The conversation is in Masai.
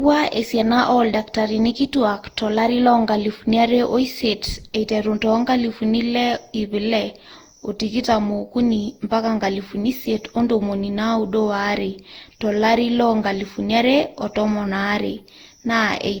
esiana ooldakitarini kituuak tilaari loo nkalifuni are oisiet eiterru toonkalifuni ile ip ile o tikitam ookuni mpaka nkalifuni isiet ontomoni naaudo oare tolarri loo nkalifuni are o tomon aare. naa